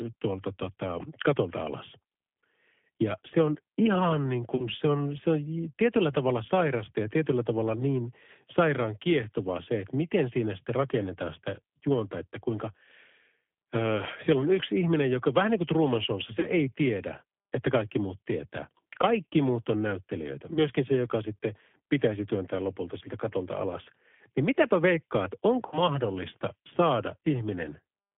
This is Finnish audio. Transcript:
tuolta tota, katolta alas. Ja se on ihan niin kuin, se on, se on tietyllä tavalla sairasta ja tietyllä tavalla niin sairaan kiehtovaa se, että miten siinä sitten rakennetaan sitä juonta, että kuinka ö, siellä on yksi ihminen, joka vähän niin kuin Truman Showssa, se ei tiedä, että kaikki muut tietää. Kaikki muut on näyttelijöitä, myöskin se, joka sitten pitäisi työntää lopulta siltä katolta alas. Niin mitäpä veikkaat, onko mahdollista saada ihminen